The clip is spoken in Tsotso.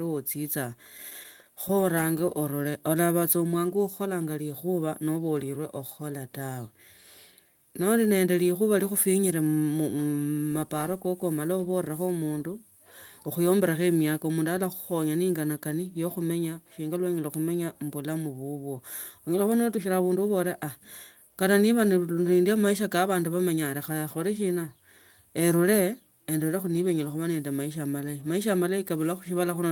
ochichanga khoranga urule okhoba sa mwangu wa khukohola ukhuwa nobolilwe khukhola tawe noli nende hichuwa likhufinyire muparo koko umala ubolelakhoi mundu khuyomberekho miaka balakhakhonya ne engani kani yakhumenya shinaa onyala khumenya khubulamu bubuto onyala notushule abandu nonyola katu niba nobulungwe khumaisha kaa abandu bamenyanga khale khukhole shina erule ndolekho kama nyala khulola amaisha malayi amaisha malayi khabutakho mshibala shini